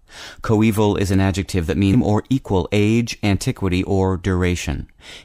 Coeval is an adjective that means or equal age, antiquity, or duration.